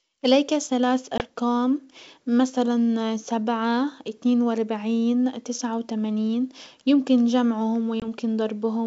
اليك ثلاث ارقام، مسلا سبعة ،اتنين واربعين، تسعة وتمانين. يمكن جمعهم ويمكن ضربهم